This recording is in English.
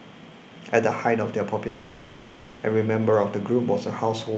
at the height of their popularity every member of the group was a household